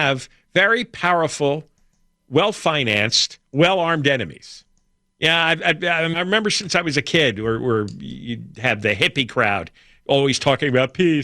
have very powerful well financed, well armed enemies. Yeah, I, I, I, mean, remember since I was a kid where, where you had the hippie crowd always talking about peace.